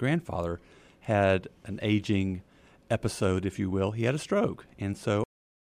grandfather had an aging episode, if you will. He had a stroke. And so